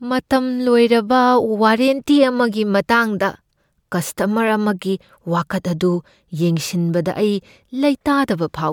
ꯃꯇꯝ ꯂꯣꯏꯔꯕ ꯋꯥꯔꯦꯟꯇꯤ ꯑꯃꯒꯤ ꯃꯇꯥꯡꯗ ꯀꯁꯇꯃꯔ ꯑꯃꯒꯤ ꯋꯥꯀꯠ ꯑꯗꯨ ꯌꯦꯡꯁꯤꯟꯕꯗ ꯑꯩ ꯂꯩꯇꯥꯗꯕ ꯐꯥꯎꯏ